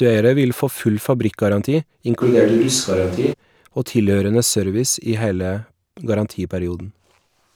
vil få full fabrikkgaranti, inkludert rustgaranti, og tilhørende service i hele garantiperioden.